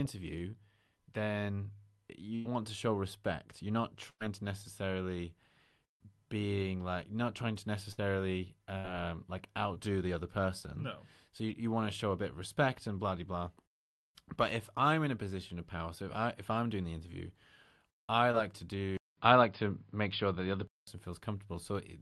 interview then you want to show respect. You're not trying to necessarily being like not trying to necessarily um, like outdo the other person. No. So you, you want to show a bit of respect and blah de blah. But if I'm in a position of power, so if I if I'm doing the interview, I like to do I like to make sure that the other person feels comfortable, so